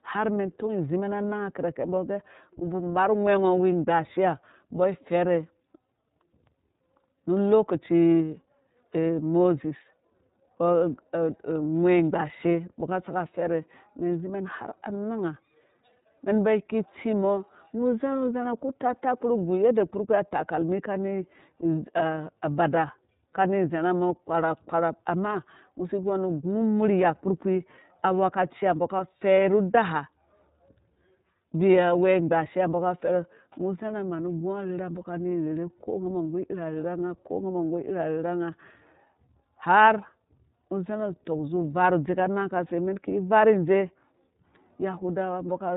Har umɛn itɔng izi mɛn ra anang kirakɛ umbɔ agɛ umar ungwɛngo uwu ingbaashia umbɔ ai ifɛrhe nu olokoci moses ungwɛ ingbaashe umbɔ aka isaka afɛrhe umɛn izi mɛn har na anang ha umɛn ba ki itsi mɔ ugo uzarha uzarha kutata kpuru ugu uyende kpurkpi atakalmi kani abada kani izar ha mɔ kpɔ kpɔ ama ungo si iguɔ umurya kpurkpi. awakaci ha. umbɔ aka afɛyi nu uda ha awɛ ingbaashe umbo aka afɛr ungo uzarha manu ugu arherha umbɔ kani irherhe ko ungamɔ nggu iri arherhanga ko ungamɔ nggu iri arherhanga ko ungamɔ bggu iri. arherhanga harungo uzarha utɔng uzi uvar idzeka anang kase umɛn ki ivar indze yahudawa umbɔ ka